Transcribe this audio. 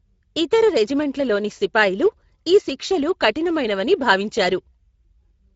ఇతర రెజిమెంట్లలోని సిపాయిలు ఈ శిక్షలు కఠినమైనవని భావించారు.